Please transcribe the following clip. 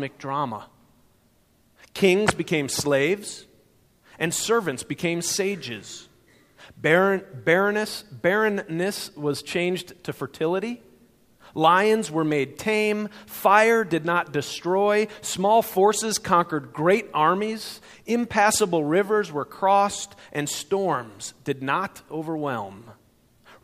drama. Kings became slaves, and servants became sages. Barren, barrenness, barrenness was changed to fertility Lions were made tame, fire did not destroy, small forces conquered great armies, impassable rivers were crossed, and storms did not overwhelm.